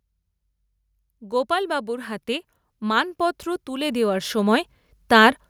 গোপালবাবুর হাতে মানপত্র তুলে দেওয়ার সময় তাঁর,